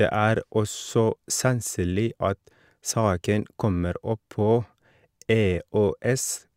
Det er også sannsynlig at saken kommer opp på EØS-